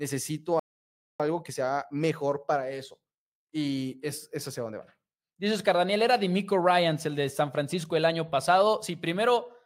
necesito algo que sea mejor para eso. Y es, es hacia dónde van. Dices, Cardaniel, era de Ryans, el de San Francisco el año pasado. Sí, primero